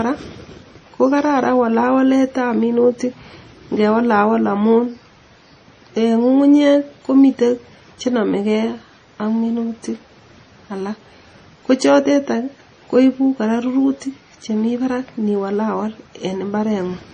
kora kokararan walawaletab minutik ngewalawal amun eng ngungunyek komitei chenomekei ak minutik alak, kochotetak koibu kora rurutik chemi barak niwalawal en imbarengung.